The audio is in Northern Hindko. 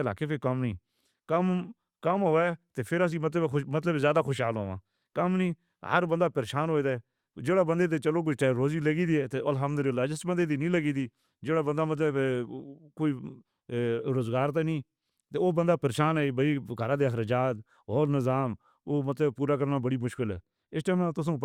کم نہیں، ہر بندہ پریشان ہوئیگا چلو کوئی نہیں لگی تھی، کوئی روزگار تو نہیں، اوہ بندہ پریشان ہے بھائی، اوہ مطلب پورا کرنا بڑی مشکل ہے۔ اس ٹائم میں تو تم کو